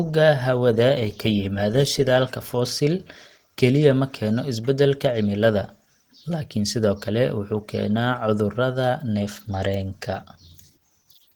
hawada ee ka yimaada shidaalka fosil kaliya ma keeno isbeddelka cimilada laakiin sidoo kale wuxuu keenaa cudurrada neef-mareenka.